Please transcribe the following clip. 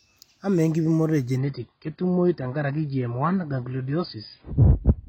Amaa enkipimoto e genetic ketumoyu tenkaraki GM1 gangliosidosis?